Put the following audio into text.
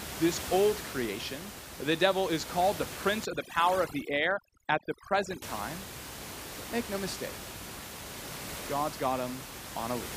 this old creation. The devil is called the prince of the power of the air at the present time. But make no mistake, God's got him on a